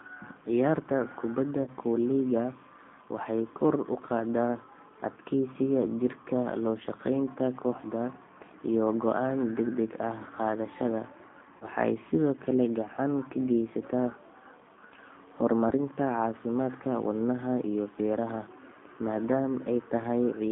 Ciyaarta kubadda kolayga waxay kor u qaadaa adkaysiga jirka, la shaqaynta kooxda, iyo go’aan degdeg ah qaadashada. Waxay sidoo kale gacan ka geysataa horumarinta caafimaadka wadnaha iyo feeraha, maadaama ay tahay